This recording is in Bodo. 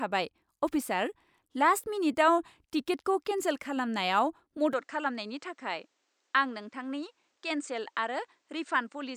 थाबाय, अफिसार! लास्ट मिनिटआव टिकेटखौ केन्सेल खालामनायाव मदद खालामनायनि थाखाय, आं नोंथांनि केन्सेल आरो रिफान्ड